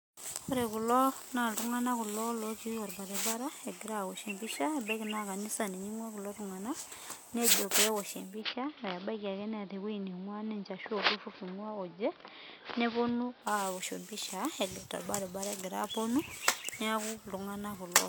Ore kulo naa iltunganak kulo lotii orbaribara egira awosh episha abaiki naa kanisa ninye einguaa kulo tunganak nejo pee ewosh episha abaiki ake netaa ewueji neingua ninche ashu oltururu oingwaa oje neponu awosh episha torbaribara egira aponu neaku iltunganak kulo